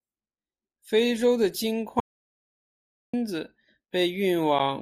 非洲的金矿子被运往